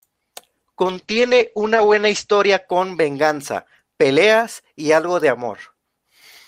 Contiene una buena historia con venganza, peleas y algo de amor.